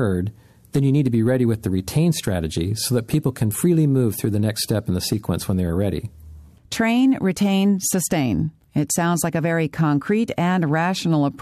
occurred, then you need to be ready with the retain strategy so that people can freely move through the next step in the sequence when they are ready. Train, retain, sustain. It sounds like a very concrete and rational